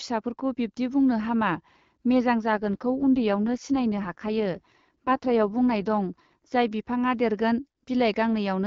फिसाफोरखौ बिब्दि बुंनो हामा! मेजां जागोनखौ उन्दैयावनो सिनायनो हाखायो बाथ्रायाव बुंनाय दं जाय बिफाङा देरगोन बिलाय गांनैयावनो